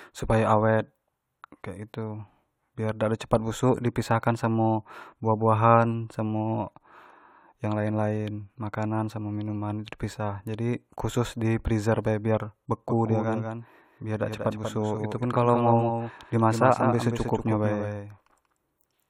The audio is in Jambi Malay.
supayo awet kek gitu, biar dak ado cepat busuk di pisahkan samo buah-buahan, samo yang lain-lain makanan samo minuman tu di pisah, jadi khusus freezer bae biar beku dio kan biar dak cepat busuk, itu pun kalua mau di masak ambek secukup nyo bae